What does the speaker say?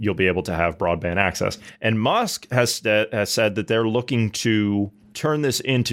you'll be able to have broadband access. And Musk has st- has said that they're looking to turn this into